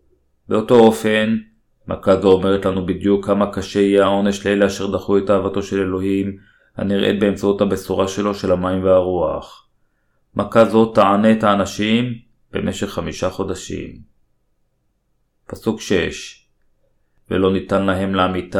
באותו אופן, מכה זו אומרת לנו בדיוק כמה קשה יהיה העונש לאלה אשר דחו את אהבתו של אלוהים, הנראית באמצעות הבשורה שלו של המים והרוח. מכה זו תענה את האנשים במשך חמישה חודשים. פסוק 6 ולא ניתן להם להמיתם,